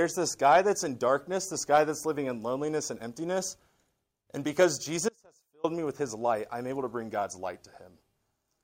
there's this guy that's in darkness, this guy that's living in loneliness and emptiness. And because Jesus filled me with his light, I'm able to bring God's light to him.